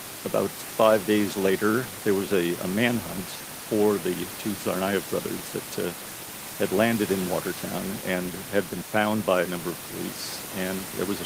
About five days later, there was a, a manhunt for the two Tsarnaev brothers that uh, had landed in Watertown and had been found by a number of police. And there was a